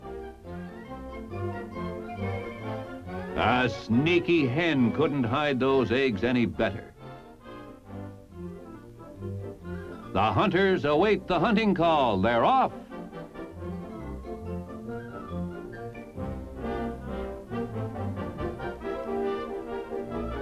A sneaky hen couldn't hide those eggs any better. The hunters await the hunting call. They're off.